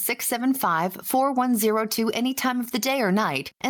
675 4102 any time of the day or night